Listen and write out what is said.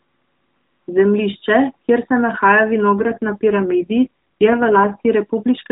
Zemljišče, kjer se nahaja vinograd na Piramidi, je v lasti republiškega